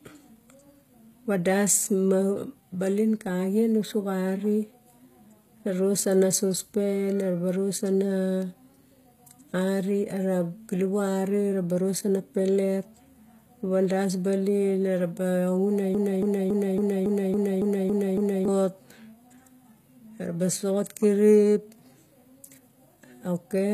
vadas ma balin ka xien uso xari, ros ana sospen, ava ros ana ari, era kilivo ari eraba ros ana pelet van das balin, eraba ongun a sosongot, eraba sosongot kirip. Ok